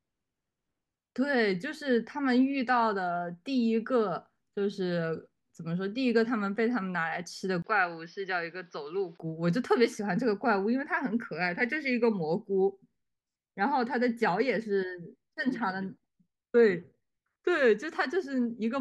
对，就是他们遇到的第一个就是怎么说，第一个他们被他们拿来吃的怪物是叫一个走路菇，我就特别喜欢这个怪物，因为它很可爱，它就是一个蘑菇。然后它的脚也是正常的 对对，就它就是一个